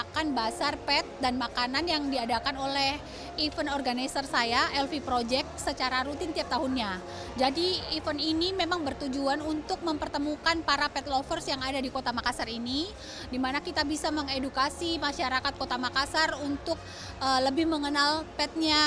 basar pet dan makanan yang diadakan oleh event organizer saya LV Project secara rutin tiap tahunnya. Jadi event ini memang bertujuan untuk mempertemukan para pet lovers yang ada di Kota Makassar ini di mana kita bisa mengedukasi masyarakat Kota Makassar untuk uh, lebih mengenal petnya,